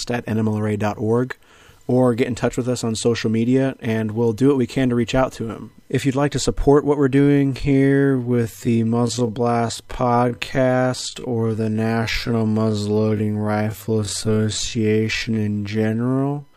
at nmlra.org or get in touch with us on social media, and we'll do what we can to reach out to him. If you'd like to support what we're doing here with the Muzzle Blast podcast or the National Muzzle Loading Rifle Association in general,